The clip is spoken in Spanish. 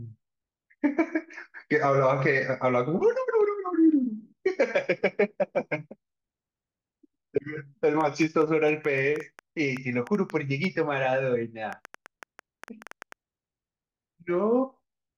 Que hablaba que hablaba como... El más chistoso era el pez. Y te lo juro por Dieguito Maradona. No,